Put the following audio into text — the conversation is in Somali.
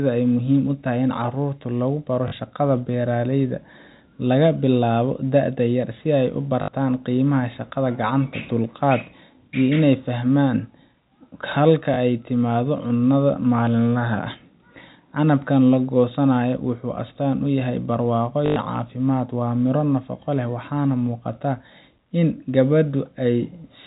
ay muhiim u tahay in carruurta lagu baro shaqada beeraleyda laga bilaabo da’da yar, si ay u bartaan qiimaha shaqada gacanta, dulqaadka, iyo inay fahmaan halka ay ka timaado cunnadooda maalinlaha ah. Canabka la goosanayo wuxuu astaan u yahay barwaaqo caafimaad. Waa miro nafaqo leh, waxaana muuqata in gabadhu ay si